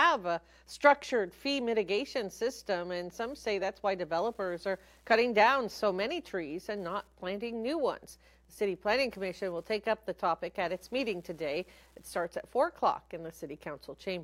have a structured fee mitigation system, and some say that's why developers are cutting down so many trees and not planting new ones. The City Planning Commission will take up the topic at its meeting today. It starts at 4 o'clock in the City Council chambers.